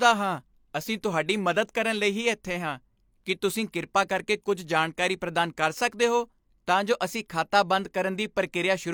ਹਾਂ। ਅਸੀਂ ਤੁਹਾਡੀ ਮਦਦ ਕਰਨ ਲਈ ਹੀ ਇੱਥੇ ਹਾਂ। ਕੀ ਤੁਸੀਂ ਕਿਰਪਾ ਕਰਕੇ ਕੁੱਝ ਜਾਣਕਾਰੀ ਪ੍ਰਦਾਨ ਕਰ ਸਕਦੇ ਹੋ ਤਾਂ ਜੋ ਅਸੀਂ ਖਾਤਾ ਬੰਦ ਕਰਨ ਦੀ ਪ੍ਰਕਿਰਿਆ ਸ਼ੁਰੂ